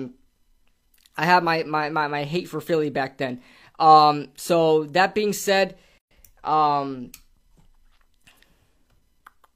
I had my, my my my hate for Philly back then. Um, so that being said, um,